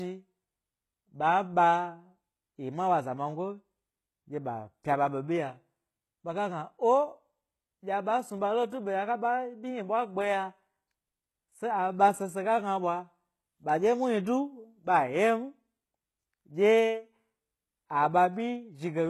zhi ɓa ɓa emma wo azamango dye ɓa pya ɓa ɓeɓi ya ɓa ba gna oh dye a ɓa gnu ɓa lo du ɓe a ga ɓa ɓyi hni ɓwa gbeya se a base se ga gna ɓwa ɓadye du nu ɓa yem dye a ɓa byi zhiga